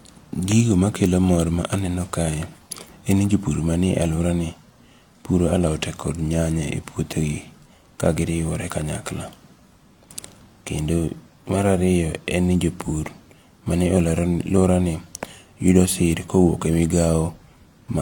Gigo makelo mor ma aneno kae, en ni jopur manie aluorani puro alote kod nyanya e puothegi, kendi giriwore kanyakla, kendo marariyo en ni jopur mane aluorani yudo sir kowuoke migao